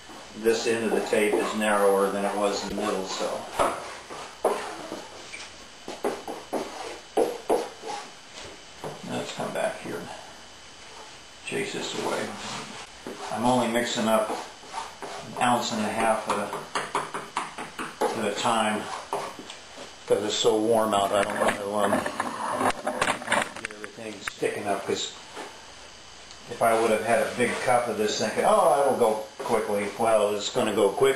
this end of the tape is narrower than it was in the middle, so let's come back here and chase this away. I'm only mixing up an ounce and a half at a, at a time because it's so warm out I don't want to um, get everything sticking up because if I would have had a big cup of this thinking, oh, it will go quickly. Well, it's going to go quickly,